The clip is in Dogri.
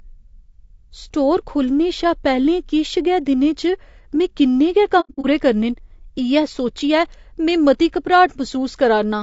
स्टोर खु'ल्लने शा पैह्‌लें किश गै दिनें च में किन्ने गै कम्म पूरे करने न, इ'यै सोच्चियै में मती घबराट मसूस करा'रना